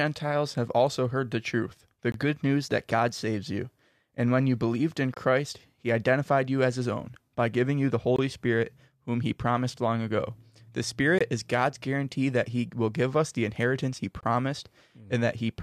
Gentiles have also heard the truth, the good news that God saves you. And when you believed in Christ, he identified you as his own by giving you the Holy Spirit, whom he promised long ago. The Spirit is God's guarantee that he will give us the inheritance he promised and that he